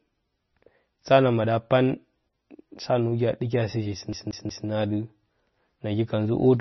sa na maɗə a pan, sa nuwogi a ɗɨki a sɨshi sɨnə a dɨ nagi ka nzə orətə